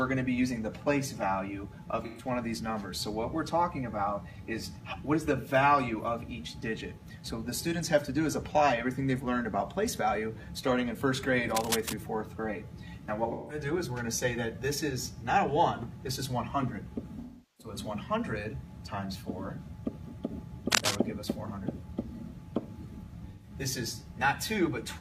going to be using the place value of one of these numbers. So what we're talking about is what is the value of each digit. So the students have to do is apply everything they've learned about place value starting in first grade all the way through fourth grade. Now what do is we're going to say that this is not a 1, this is 100. it's 100 times 4, that would give us 400. This is not 2, but